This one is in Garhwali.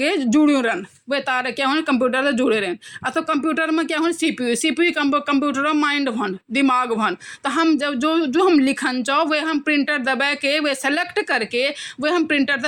तेह बहुत प्यार कण पर जन हाथी छिन तह हाथी जब यूं पर क्वे मरी जन तह हाथी अपह मर्या वे थे चोरी न ची वे के चारो तरफ हाथी ऐ